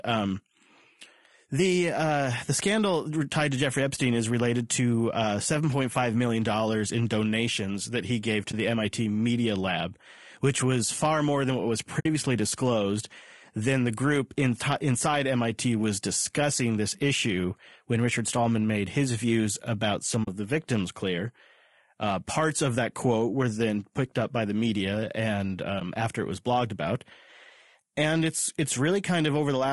Um, the uh, the scandal tied to Jeffrey Epstein is related to uh, 7.5 million dollars in donations that he gave to the MIT Media Lab, which was far more than what was previously disclosed. Then the group in inside MIT was discussing this issue when Richard Stallman made his views about some of the victims clear. Uh, parts of that quote were then picked up by the media, and um, after it was blogged about. And it's it's really kind of over the